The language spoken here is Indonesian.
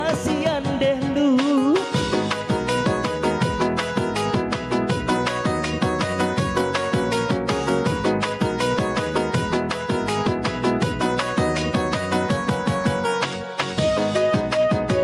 kasihan deh lo